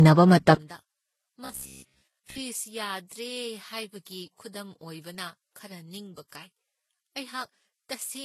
ꯊꯦꯡꯅꯕ ꯃꯇꯝꯗ, ꯃꯁꯤ ꯐ꯭ꯔꯤꯖ ꯌꯥꯗ꯭ꯔꯦ ꯍꯥꯏꯕꯒꯤ ꯈꯨꯗꯝ ꯑꯣꯏꯕꯅ ꯈꯔ ꯅꯤꯡꯕ ꯀꯥꯏ ꯫ ꯑꯩꯍꯥꯛ ꯇꯁꯦꯡꯅ